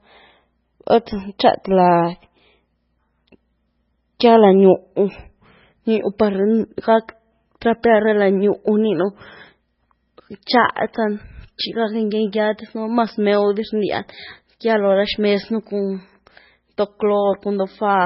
val za txady lady, ngyá lany-gyw, gyw par gak trapear ra lany-gyw rninu’, txady zany te txi gakny ngya-ngya, te zy no’ mas mew dis rndya ny, ngya lo ra xmez un cun doh clory, cun doh fá,